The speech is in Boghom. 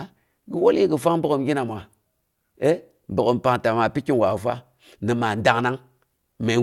aa gi wolyiiya gi fang bogghom gi namawa? Əi, bogghom pang tama pi kigwawu fa ni maa dangnang məiga